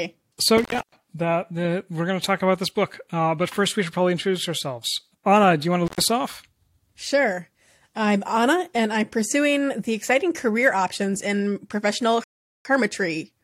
So that the we're going to talk about this book. Uh, but first, we should probably introduce ourselves. Anna, do you want to us off? Sure. I'm Anna, and I'm pursuing the exciting career options in professional hermitry.